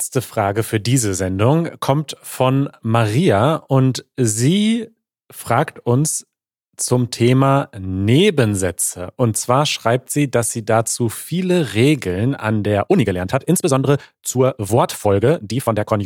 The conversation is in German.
letzte Frage für diese Sendung kommt von Maria und sie fragt uns zum Thema Nebensätze. Und zwar schreibt sie, dass sie dazu viele Regeln an der Uni gelernt hat, insbesondere zur Wortfolge, die von der